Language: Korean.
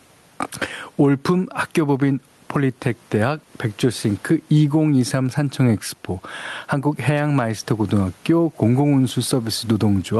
올품 학교법인 폴리텍 대학 백조싱크 2023 산청 엑스포, 한국 해양 마이스터 고등학교 공공운수 서비스 노동조합,